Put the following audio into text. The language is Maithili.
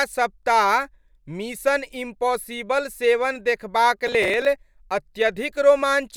सप्ताह मिशन इम्पॉसिबल सेवन देखबाक लेल अत्यधिक रोमांचित